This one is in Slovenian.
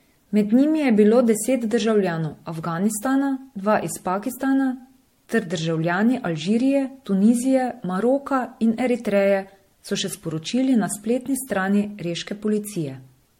Med njimi je bilo deset državljanov Afganistana, dva iz Pakistana ter državljani Alžirije, Tunizije, Maroka in Eritreje, so še sporočili na spletni strani reške policije.